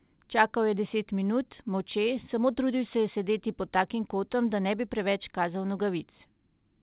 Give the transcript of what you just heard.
Čakal je deset minut, molče, samo trudil se je sedeti pod takim kotom, da ne bi preveč kazal nogavic.